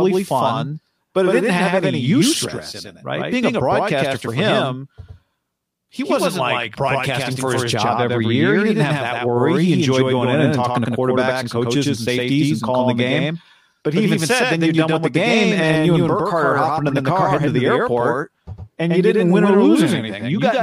fun but it didn't have any stress in it, right? Being a broadcaster for him, he wasn't like broadcasting for his job every year. He didn't have that worry. He enjoyed going in and talking to quarterbacks and coaches and safeties and calling the game. But he even said, then you're done with the game and you and Burkhardt are hopping in the car heading to the airport and you didn't win or lose anything. You got